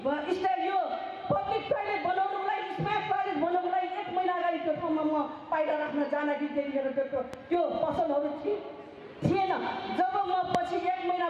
जानकी देवीहरू त्यो त्यो पसलहरू थिए थिएन जब म पछि एक